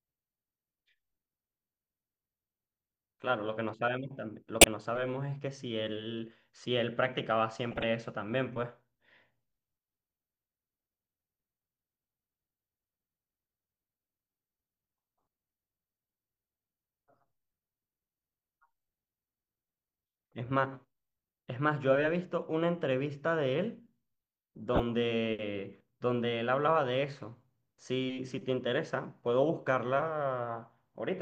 claro, lo que no sabemos tam- lo que no sabemos es que si él, si él practicaba siempre eso también, pues. Es más, es más, yo había visto una entrevista de él donde, donde él hablaba de eso. Si, si te interesa, puedo buscarla ahorita